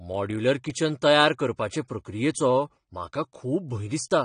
Modular kitchen तयार करपाचे प्रक्रियेचो म्हाका खूब भंय दिसता.